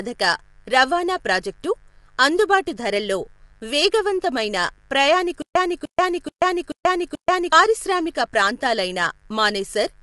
రవాణా ప్రాజెక్టు అందుబాటు ధరల్లో వేగవంతమైన ప్రయాణికుల పారిశ్రామిక ప్రాంతాలైన మానేసర్,